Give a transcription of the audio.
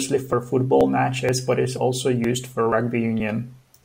for football matches, but is also used for rugby union.